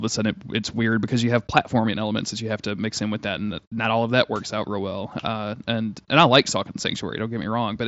a sudden it, it's weird because you have platforming elements that you have to mix in with that and not all of that works out real well uh, and and i like Salt and Sanctuary don't get me wrong but